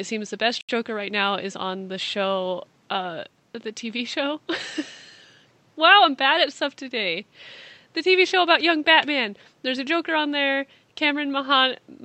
seems the best Joker right now is on the show, uh, the TV show. wow, I'm bad at stuff today. The TV show about young Batman. There's a Joker on there. Cameron Mahan